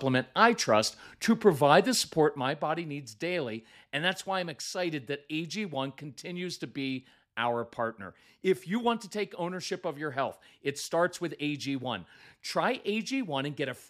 supplement I trust to provide the support my body needs daily, and that's why I'm excited that AG1 continues to be our partner. If you want to take ownership of your health, it starts with AG1. Try AG1 and get a free